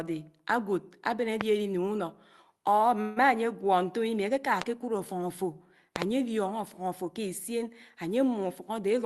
ádé ágwod, ábén ári árinim unó, or mm'ányé ágwó ntòimi, ákéká kékud áfóñ áfo, ányélióñó áfóñ áfo ké éssién, ányémum áfóñ ádé